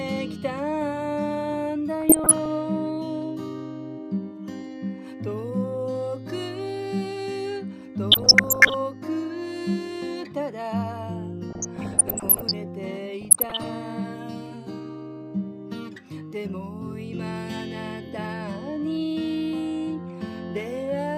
きたんだよ遠く遠くただ埋もれていたでも